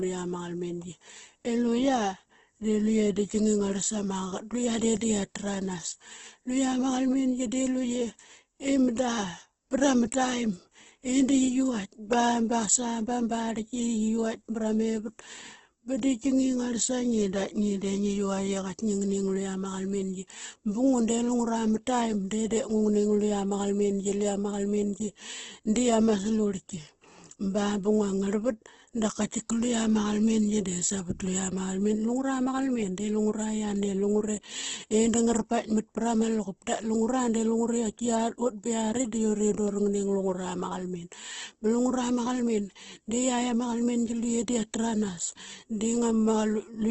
luya ma qalmingi i luya de luye diip ki ngingarl sama qaqat da luya de da qia tranas. Luya ma qalmingi de luye, man da pra ma taim i da qiqi vaitk ba, ba qasa ba ma barlki i qiqi vaitk ba diip ki ngingarl sa ngi da ngi de ngi yivaitk i qaitk ngi ngning luqa ma qalmingi. Ba ngua de lungura ma taim de de, ngungning luqa ma qalmingi, luqia ma qalmingi di ama slurlki. Ba, bangua ngarl rat da kaitika luqa ma qalmingi de savat luqia ma qalm. Lungura ma qalmin de lungura yiane, lungure i da ngara paitkmat pra ma luqup. Dap lungura de lungure i ut ba yiari di ure da uarangning lungura ma qalmmin. Ba lungura ma qalmin de yaitk ama qalmingi luqe da qaitranas di luqia